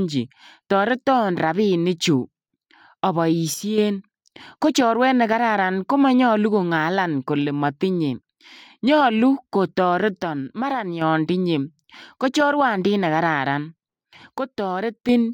toreton rabinichu oboisien ko choruet nekararan komonyolu kongalan kole motinye nyolu kotoreton maran yon tinye, lo choruandit nekararan kotoreti